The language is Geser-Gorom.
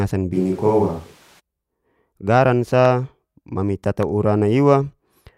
ingasan bibi kowak garan sa mami tata urana iwa